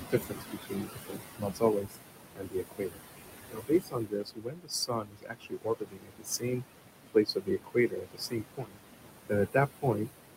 difference between the different mazoles and the equator. Now, based on this, when the sun is actually orbiting at the same place of the equator, at the same point, then at that point,